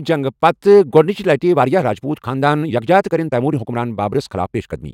جنگہٕ پتہٕ گۄدٕنٕچہِ لٹہِ واریاہ راجپوت خاندان یكھجا تہٕ کٕرٕن تیموری حکمران بابرس خٕلاف پیش قدمی ۔